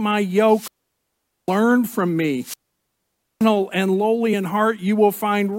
my yoke learn from me. gentle and lowly in heart, you will find